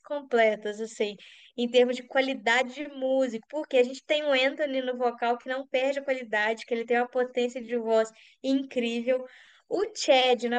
completas, assim, em termos de qualidade de música, porque a gente tem o Anthony no vocal que não perde a qualidade, que ele tem uma potência de voz incrível. O Chad na